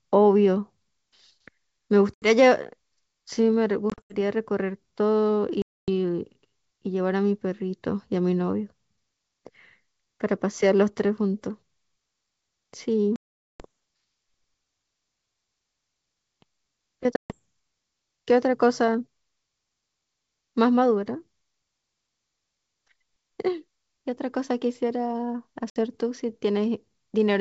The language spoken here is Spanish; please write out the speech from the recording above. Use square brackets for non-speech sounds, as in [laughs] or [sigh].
obvio. Me gustaría, lle- sí, me re- gustaría recorrer todo y, y llevar a mi perrito y a mi novio para pasear los tres juntos. Sí. ¿Qué otra, qué otra cosa más madura? [laughs] ¿Qué otra cosa quisiera hacer tú si tienes dinero